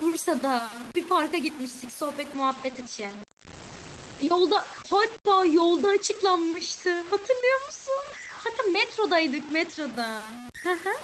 Bursa'da bir parka gitmiştik sohbet muhabbet için. Yolda hatta yolda açıklanmıştı. Hatırlıyor musun? Hatta metrodaydık metroda. Hı hı.